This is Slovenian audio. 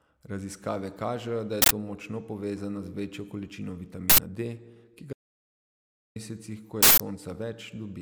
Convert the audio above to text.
Raziskave kažejo, da je to močno povezano z večjo količino vitamina D, ki mesecih, ko je sonca več, dobi.